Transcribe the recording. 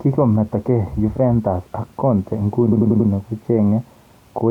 Kikometokei Juventus ak Conte nguni kochengei